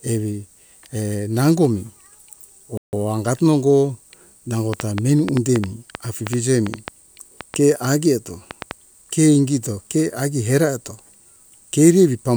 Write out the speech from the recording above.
evi nangomi or angat nongo nangota meni undemi afifi jemi ke hangeto ke ingito ke agi herato keriri